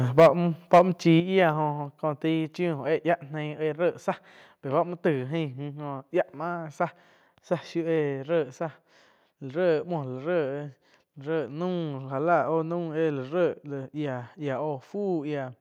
ba mu, na mu chíh yia jo-jo ko taih chiu oh éh yiah neih oh éh réh záh bá muoh taig gi ain müh go jo yia máh záh, záh shiu éh ré záh la ré muoh la ré, ré naum jála óh naum éh la ré la yia-yia óh fu yia